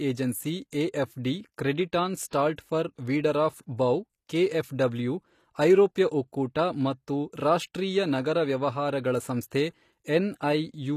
agency A F D, Kreditanstalt für Wiederaufbau K F W, ಐರೋಪ್ಯ ಒಕ್ಕೂಟ ಮತ್ತು ರಾಷ್ಟ್ರೀಯ ನಗರ ವ್ಯವಹಾರಗಳ ಸಂಸ್ಥೆ ಎನ್ಐಯುಎ